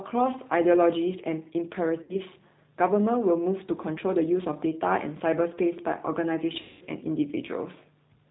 across ideologies and imperatives governments will move to control the use of data and cyberspace by organisations and individuals